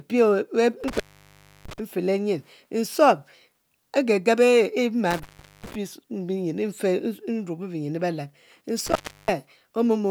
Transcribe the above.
mde le nyin nsuom ngegeb e'e’ mma ruobo binyin le beleb, nsuom e omeme